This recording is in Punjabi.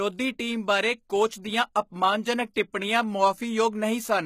ਵਿਰੋਧੀ ਟੀਮ ਬਾਰੇ ਕੋਚ ਦੀਆਂ ਅਪਮਾਨਜਨਕ ਟਿੱਪਣੀਆਂ ਮੁਆਫ਼ੀਯੋਗ ਨਹੀਂ ਸਨ।